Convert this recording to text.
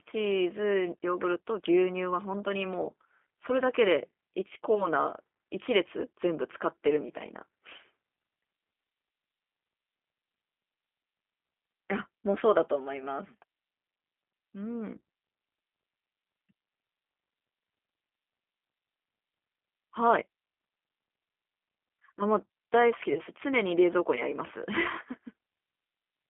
チーズ、ヨーグルト、牛乳は本当にもう、それだけで1コーナー、1列全部使ってるみたいな。あ、もうそうだと思います。うん。はい。あ、もう大好きです。常に冷蔵庫にあります。